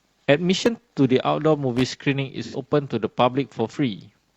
admission to the outdoor movie screening is open to the public for free